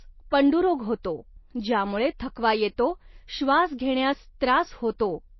पंडुरोग होतो ज्यामुळे थकवा येतो, श्वास घेण्यास त्रास होतो